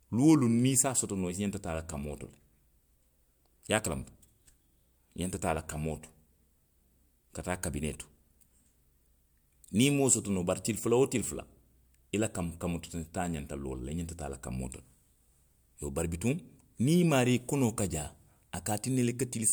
luŋ woo luŋ niŋ i si a soto noo, i ňanta taa la komaa to le. I ye a kalamuta. I ňanta taa la kamoo to, ka taa kabinee to. Niŋ i maŋ wo soto noo, bari tili fula woo tili fula, i la ka, kamo; kamoo to to taa ňanta loo la le, i ňanta taa la kamoo to le. Iyoo. bari bituŋ niŋ i maarii konoo ka jaa. a ka a tinna le i ka tili